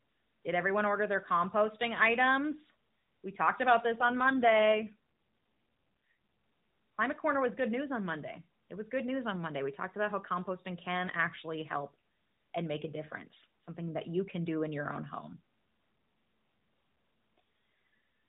Did everyone order their composting items? We talked about this on Monday. Climate Corner was good news on Monday. It was good news on Monday. We talked about how composting can actually help and make a difference, something that you can do in your own home.